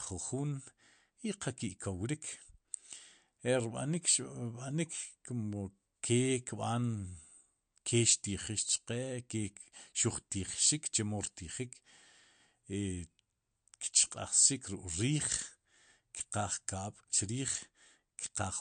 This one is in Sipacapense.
jujun i qa ki'kowrik, e erb'anik erb'anik kum ke kb'aan ke xtijix chqe ke xuj tijxik chemo rtijik, e chq'ajxik xuk'riij, qqaaj kaab'chriij, kqaaj